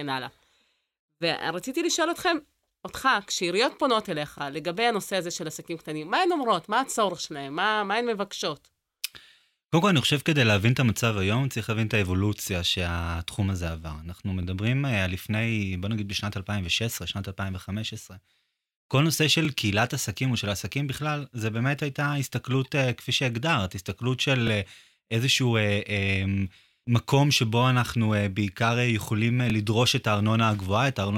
הלאה. ורציתי לשאול אתכם, אותך, כשעיריות פונות אליך לגבי הנושא הזה של עסקים קטנים, מה הן אומרות? מה הצורך שלהן? מה, מה הן מבקשות? קודם כל, אני חושב כדי להבין את המצב היום, צריך להבין את האבולוציה שהתחום הזה עבר. אנחנו מדברים אה, על לפני, בוא נגיד בשנת 2016, שנת 2015. כל נושא של קהילת עסקים או של עסקים בכלל, זה באמת הייתה הסתכלות, אה, כפי שהגדרת, הסתכלות של... Uh, איזשהו אה, אה, מקום שבו אנחנו אה, בעיקר אה, יכולים אה, לדרוש את הארנונה הגבוהה, את הארנונה